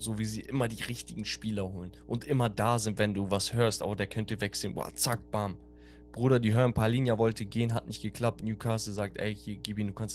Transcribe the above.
so, wie sie immer die richtigen Spieler holen und immer da sind, wenn du was hörst. Oh, der könnte wechseln. Boah, zack, bam. Bruder, die hören, Palinja wollte gehen, hat nicht geklappt. Newcastle sagt, ey, hier, gib ihn, du kannst